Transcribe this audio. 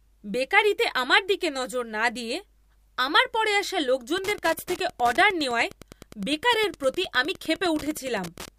বেকারিতে আমার দিকে নজর না দিয়ে আমার পরে আসা লোকজনদের কাছ থেকে অর্ডার নেওয়ায় বেকারের প্রতি আমি ক্ষেপে উঠেছিলাম।